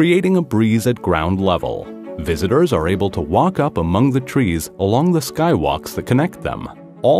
creating a breeze at ground level. Visitors are able to walk up among the trees along the skywalks that connect them. All